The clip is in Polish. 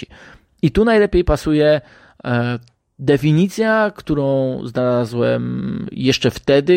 I tu najlepiej pasuje e, definicja, którą znalazłem jeszcze wtedy,